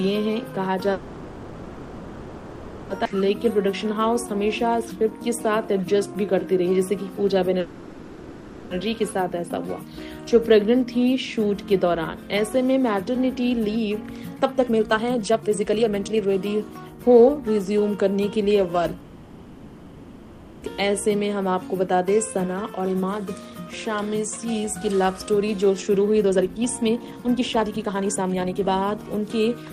दिए हैं कहा जाता लेकिन प्रोडक्शन हाउस हमेशा स्क्रिप्ट के साथ एडजस्ट भी करती रही जैसे कि पूजा बनर्जी के साथ ऐसा हुआ जो प्रेग्नेंट थी शूट के दौरान ऐसे में मैटर्निटी लीव तब तक मिलता है जब फिज़िकली और मेंटली रेडी हो रिज्यूम करने के लिए वर्क ऐसे में हम आपको बता दें सना और इमाद शामिसीज की लव स्टोरी जो शुरू हुई 2021 में उनकी शादी की कहानी सामने आने के बाद उनकी